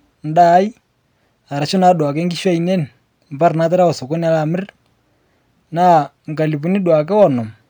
ndaai, arashu duake nkishu ainen parr natarawaa sokoni alo amir, naa ngalupuni duake onom